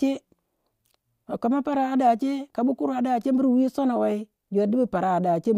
ka ma pari hadache ka bu kuri hada cheburwi sono wei jor du bu para hadacheburwi